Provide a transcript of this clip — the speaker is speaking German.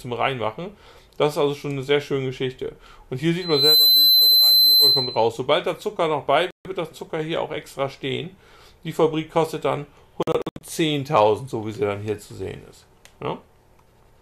zum Reinmachen. Das ist also schon eine sehr schöne Geschichte. Und hier sieht man selber, Milch kommt rein, Joghurt kommt raus. Sobald der Zucker noch bei wird das Zucker hier auch extra stehen. Die Fabrik kostet dann 110.000, so wie sie dann hier zu sehen ist. Ja,